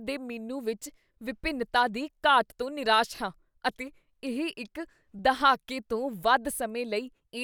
ਦੇ ਮੀਨੂ ਵਿੱਚ ਵਿਭਿੰਨਤਾ ਦੀ ਘਾਟ ਤੋਂ ਨਿਰਾਸ਼ ਹਾਂ ਅਤੇ ਇਹ ਇੱਕ ਦਹਾਕੇ ਤੋਂ ਵੱਧ ਸਮੇਂ ਲਈ